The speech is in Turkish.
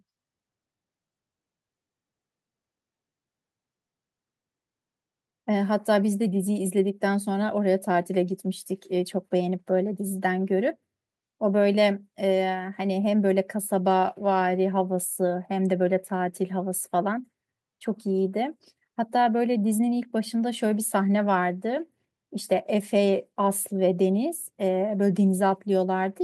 E, hatta biz de diziyi izledikten sonra oraya tatile gitmiştik. E, çok beğenip böyle diziden görüp. O böyle e, hani hem böyle kasaba vari havası hem de böyle tatil havası falan çok iyiydi. Hatta böyle dizinin ilk başında şöyle bir sahne vardı. İşte Efe, Aslı ve Deniz e, böyle denize atlıyorlardı